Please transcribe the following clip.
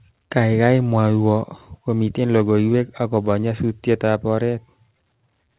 Kaikai mwowo komitien logoiwek akobo nyasutetab oret